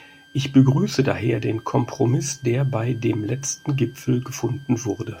Ich begrüße daher den Kompromiss, der bei dem letzten Gipfel gefunden wurde.